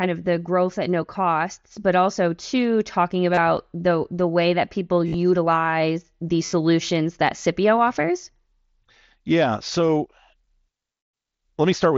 kind of the growth at no costs, but also two, talking about the the way that people utilize the solutions that Sippio offers. Yeah, so let me start